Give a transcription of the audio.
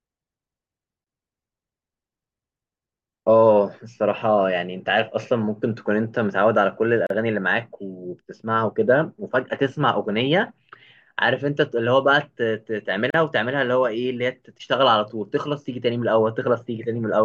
اه الصراحة يعني انت عارف اصلا ممكن تكون انت متعود على كل الاغاني اللي معاك وبتسمعها وكده وفجأة تسمع اغنية عارف انت ت- اللي هو بقى ت- ت- تعملها وتعملها اللي هو ايه اللي هي تشتغل على طول تخلص تيجي تاني من الاول تخلص تيجي تاني من